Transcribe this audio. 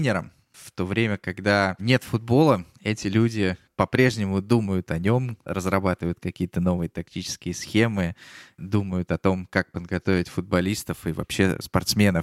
тренерам. В то время, когда нет футбола, эти люди по-прежнему думают о нем, разрабатывают какие-то новые тактические схемы, думают о том, как подготовить футболистов и вообще спортсменов